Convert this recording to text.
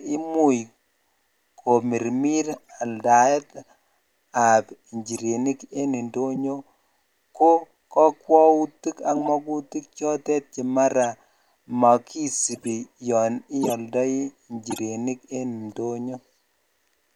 neimuch komirmir aldaetab njirenik en indonyo, ko kakwautik ak makutik chotet che mara makisibi yon ialdoi njirenik en indonyo.